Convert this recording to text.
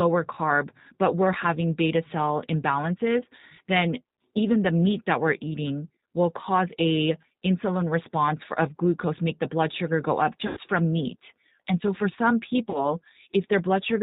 lower carb, but we're having beta cell imbalances, then even the meat that we're eating will cause a insulin response for, of glucose, make the blood sugar go up just from meat. And so for some people, if their blood sugar